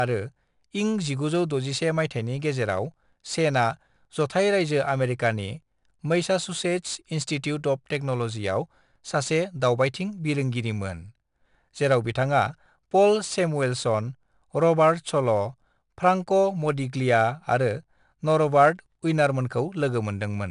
आरो इं 1961 माइथाइनि गेजेराव, सेनआ जथाय रायजो अमेरिकानि मैसाचुसेट्स इनस्टीट्यूट अफ टेक्न'ल'जीआव सासे दावबायथिं बिरोंगिरिमोन, जेराव बिथाङा Paul Samuelson, Robert Solow, Franco Modigliani आरो नरबार्ट उईनारमोनखौ लोगोमोनदोंमोन।"